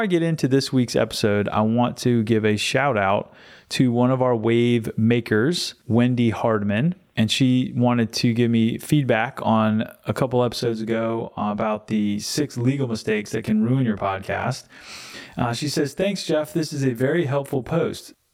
I get into this week's episode, I want to give a shout out to one of our Wavve makers, Wendy Hardman. And she wanted to give me feedback on a couple episodes ago about the six legal mistakes that can ruin your podcast. Uh, she says, Thanks, Jeff. This is a very helpful post.